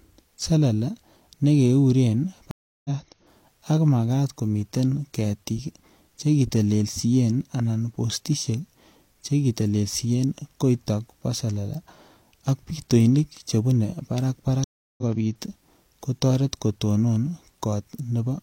selele nekeuren barakyat ak makat komiten ketik chekitelelsien anan postishek chekitelelsien kiiton bo selele ab pitoinik chebune barabarak asikopit kotoret kotonon kot nebo